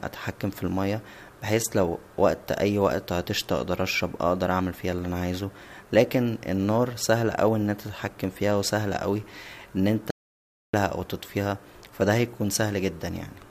اتحكم فالمياه بحيث لو وقت اى وقت عطشت اقدر اشرب اقدر اعمل فيها اللى انا عاوزه لكن النار سهل اوى ان انت تتحكم فيها و سهل اوى ان انت تشعلها و تطفيها فا دا هيكون سهل جدا يعنى